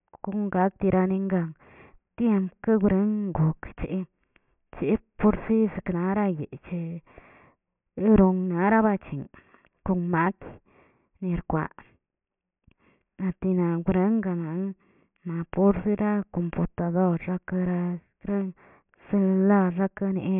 kon gak tirane ngantiemp kkogren kokꞌ che- che porses narayeche eron narabache, kon makə, nierkwa, natina wrengwa na- na por dera potadoraka xa celularxakayirkabuennaꞌ,